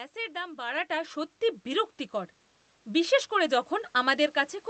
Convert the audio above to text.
গ্যাসের দাম বাড়াটা সত্যিই বিরক্তিকর, বিশেষ করে যখন আমাদের কাছে